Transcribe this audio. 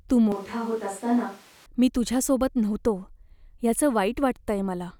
तू मोठा होत असताना मी तुझ्यासोबत नव्हतो याचं वाईट वाटतंय मला.